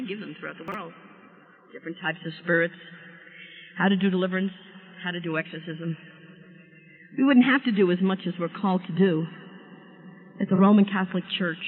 give them throughout the world. Different types of spirits, how to do deliverance, how to do exorcism. We wouldn't have to do as much as we're called to do at the Roman Catholic Church.